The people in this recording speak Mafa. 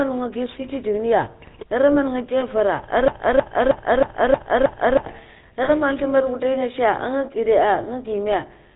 nga gi skwi tè duniya ara man nga de avara, ara shid'shida'aray man nzlèmbad wuday nga zhè anga ayè gada'a anga gi meme